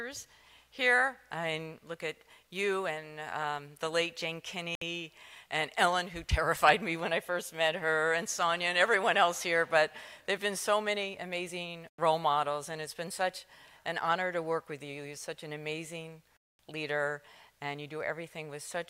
here. I mean, look at you and um, the late Jane Kinney and Ellen, who terrified me when I first met her, and Sonia and everyone else here. But there have been so many amazing role models, and it's been such an honor to work with you. You're such an amazing leader, and you do everything with such